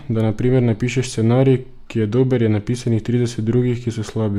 da na primer napišeš scenarij, ki je dober, je napisanih trideset drugih, ki so slabi.